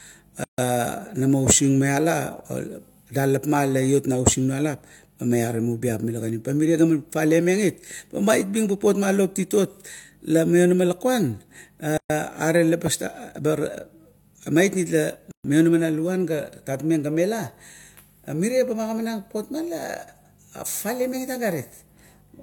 namo usingmaiala dalap ma. Laiot na usingnualap ba maiarim ubiap mila ganim. Pa mire laman fafalemeng it, ba maitming non lop titot la maiona lukuan, are mait nit la maionama na luvan ga mela, mere la magamanang papot ma la fafalemeng it agarit.